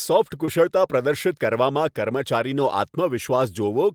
soft કુશળતા પ્રદર્શિત કરવામાં કર્મચારીનો આત્મવિશ્વાસ જોવો,